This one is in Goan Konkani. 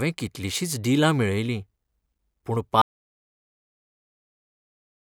कितलिशींच डिलां मेळयलीं, पूण पांच